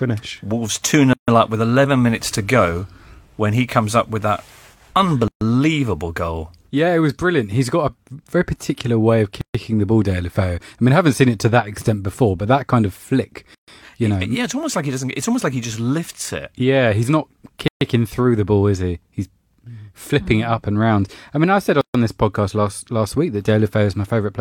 finish Wolves 2-0 up with 11 minutes to go when he comes up with that unbelievable goal yeah, it was brilliant. He's got a very particular way of kicking the ball, De I mean, I haven't seen it to that extent before, but that kind of flick you know, yeah, it's almost like he doesn't. It's almost like he just lifts it. Yeah, he's not kicking through the ball, is he? He's flipping it mm. up and round. I mean, I said on this podcast last last week that Deulofeu is my favourite